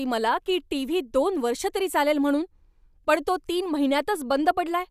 मला की टीव्ही दोन वर्षं तरी चालेल म्हणून, पण तो तीन महिन्यांतच बंद पडलाय!